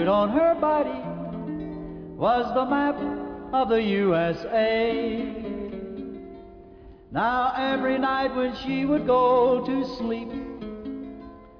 on her body was the map of the USA. Now every night when she would go to sleep,